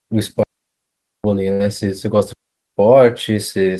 o esporte vôlei, né? Você você gosta esporte? Você